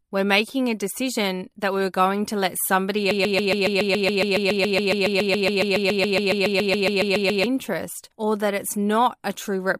We're making a decision that we are going to let somebody interest or that it's not a true